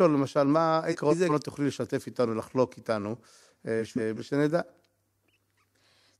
למשל, מה, איזה עקרונות תוכלי לשתף איתנו, לחלוק איתנו, אה, בשביל שנדע?